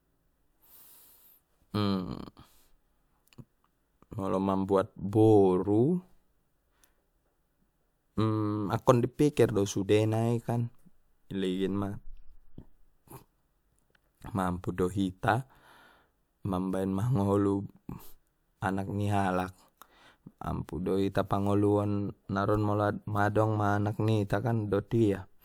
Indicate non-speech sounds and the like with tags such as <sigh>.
<hesitation> molo mambuat boru, <hesitation> akkon i pikir do sudena i kan iligin ma mampu do hita mambaen mangolu anak ni halak mampu do hita pangoluon naron molo adong ma anak nita dot ia